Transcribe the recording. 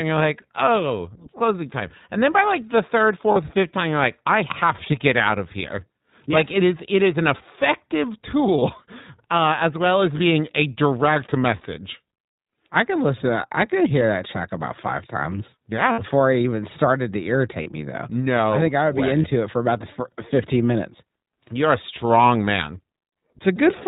you're like, oh, closing time. And then by like the third, fourth, fifth time, you're like, I have to get out of here. Yeah. Like it is, it is an effective tool, uh, as well as being a direct message. I can listen. To that. I could hear that track about five times. Yeah, before it even started to irritate me, though. No, I think I would way. be into it for about the f- fifteen minutes. You're a strong man. It's a good